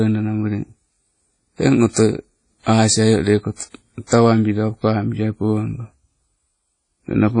loida nambuli, teng otoi asiaioleko tawambila ukawabiai pawango. Eng napo